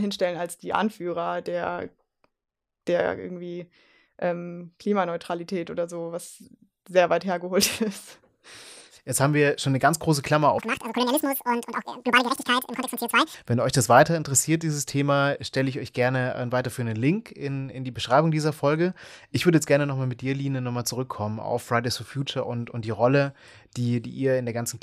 hinstellen als die Anführer der, der irgendwie ähm, Klimaneutralität oder so, was sehr weit hergeholt ist. Jetzt haben wir schon eine ganz große Klammer aufgemacht, also Kolonialismus und, und auch äh, globale Gerechtigkeit im Kontext von CO2. Wenn euch das weiter interessiert, dieses Thema, stelle ich euch gerne einen weiterführenden Link in, in die Beschreibung dieser Folge. Ich würde jetzt gerne nochmal mit dir, Line, nochmal zurückkommen auf Fridays for Future und, und die Rolle, die, die ihr in der ganzen